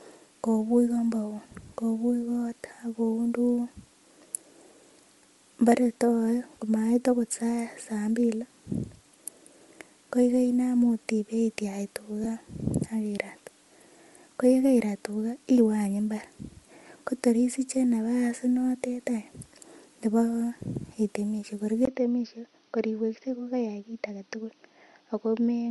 kobuch compound kobuch kot akoun tuguk bore twoe komait okot saa mbili ko keinam ot ibeityach tuga ak irat ko yekeirat tuga iwe any mbar kotor isiche napas inotet any nebo itemisie, kor ketemisie kor iweksei ko keiyai kit aketugul ako meng'et